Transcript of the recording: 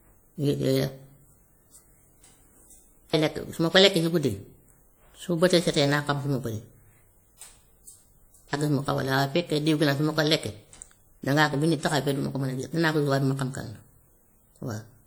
yooyu yooy lekk te lekk bi su ma ko lekkee si guddi su bëccëg setee naa xam fu ma koy naa gis mu xaw a genre su fekkee diw gi nag su ma ko lekkee, dangaa ko bu nit taxawee fee du ma ko mën a gis naa ko gis waaye du ma xam kan la waa.